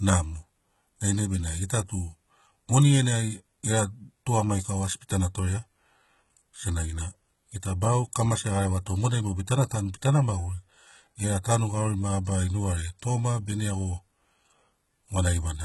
namo dainai benamo gita tu moni genai gera tugamagikau asi tana torea senagina gita barau kamasi e garevato monai mogo bitana tanu bitana maguri gera tanu garori mabarari nugariai toma bene iago vanagivanagi